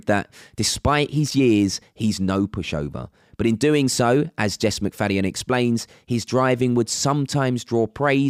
that, despite his years, he's no pushover. But in doing so, as Jess McFadyen explains, his driving would sometimes draw praise